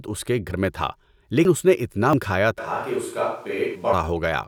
اس کے گھر میں تھا لیکن اس نے اتنا بن کھایا تھا کہ اس کا پیٹ بڑا ہو گیا۔